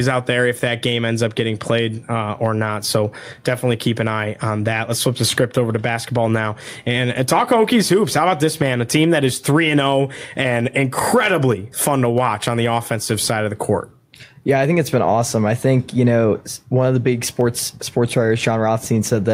out there if that game ends up getting played uh, or not. So definitely keep an eye on that. Let's flip the script over to basketball now and talk Hokies hoops. How about this man? A team that is three and zero oh and incredibly fun to watch on the offensive side of the court. Yeah, I think it's been awesome. I think you know one of the big sports sports writers, Jon Rothstein, said that